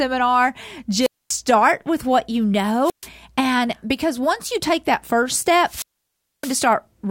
seminar. Just start with what you know. And because once you take that first step, start